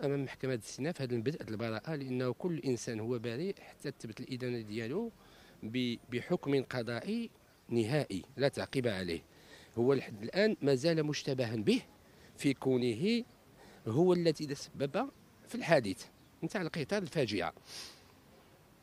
امام محكمه الاستئناف هذا المبدا البراءه لانه كل انسان هو بريء حتى تثبت الادانه ديالو بحكم قضائي نهائي لا تعقيب عليه هو لحد الان ما زال مشتبها به في كونه هو الذي تسبب في الحادث نتاع القطار الفاجعه